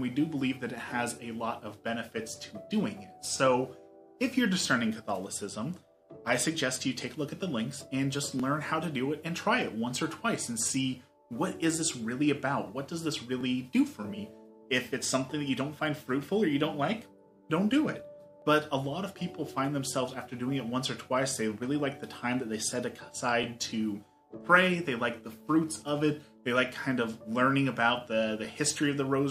we do believe that it has a lot of benefits to doing it. So, if you're discerning Catholicism, I suggest you take a look at the links and just learn how to do it and try it once or twice and see what is this really about? What does this really do for me? If it's something that you don't find fruitful or you don't like, don't do it. But a lot of people find themselves after doing it once or twice, they really like the time that they set aside to pray, they like the fruits of it, they like kind of learning about the, the history of the